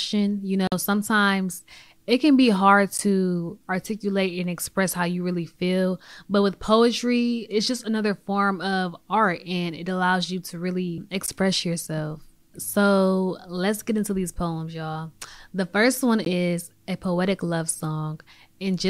You know, sometimes it can be hard to articulate and express how you really feel, but with poetry, it's just another form of art and it allows you to really express yourself. So let's get into these poems, y'all. The first one is a poetic love song. And